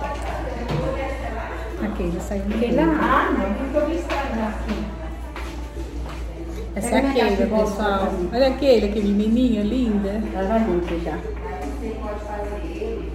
Aqui, já saiu. Fiquei lá. Ah, não, não aqui. É Essa é aquele, pessoal. Olha aquele, aquele menininho linda. Ela vai muito já.